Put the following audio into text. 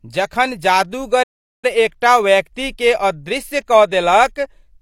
जखन जादूगर एकटा व्यक्तिकेँ अदृश्य कऽ देलक